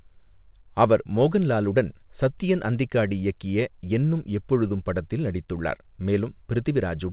அவர் மோகன்லாலுடன் சத்யன் அந்திக்காடு இயக்கிய என்னும் எப்பொழுதும் படத்தில் நடித்துள்ளார், மேலும் பிருத்விராஜுடன்